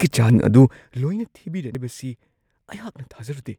ꯆꯥꯗꯤꯡꯁꯤꯡ ꯑꯗꯨ ꯂꯣꯏꯅ ꯊꯤꯕꯤꯔꯅꯤ ꯍꯥꯏꯕꯁꯤ ꯑꯩꯍꯥꯛꯅ ꯊꯥꯖꯔꯨꯗꯦ ꯫ (ꯑꯍꯥꯛ)